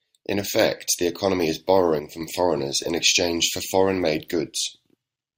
In effect, the economy is borrowing from foreigners in exchange for foreign-made goods.